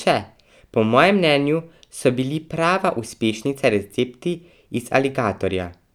še: 'Po mojem mnenju so bili prava uspešnica recepti iz aligatorja.